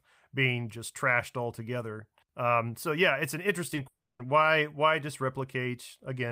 being just trashed altogether. Um, so yeah, it's an interesting question. Why why just replicate again